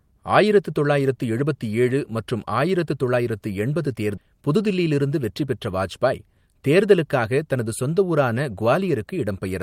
ஆயிரத்து தொள்ளாயிரத்து எழுபத்து ஏழு மற்றும் ஆயிரத்து தொள்ளாயிரத்து எண்பது தேர்தல்களில் புதுதில்லியிலிருந்து வெற்றி பெற்ற வாஜ்பாய், தேர்தலுக்காக தனது சொந்த ஊரான குவாலியருக்கு இடம்பெயர்ந்தார்.